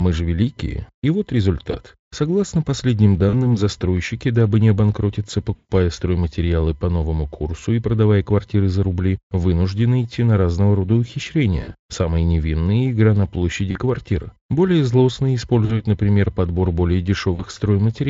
Мы же великие. И вот результат. Согласно последним данным, застройщики, дабы не обанкротиться, покупая стройматериалы по новому курсу и продавая квартиры за рубли, вынуждены идти на разного рода ухищрения. Самые невинные – игра на площади квартир. Более злостные используют, например, подбор более дешевых стройматериалов,